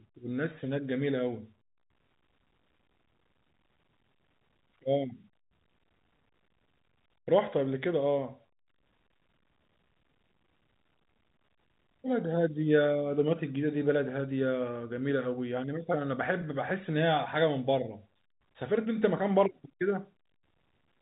والناس هناك جميلة أوي اه رحت قبل كده اه بلد هادية دمياط الجديدة دي بلد هادية جميلة أوي يعني مثلا أنا بحب بحس إن هي حاجة من بره سافرت أنت مكان بره كده